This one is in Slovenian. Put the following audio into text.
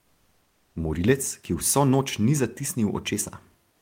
Morilec, ki vso noč ni zatisnil očesa.